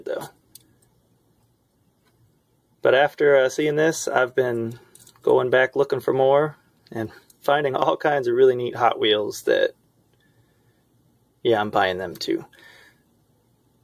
though. But after uh, seeing this, I've been going back looking for more, and finding all kinds of really neat Hot Wheels that, yeah, I'm buying them too.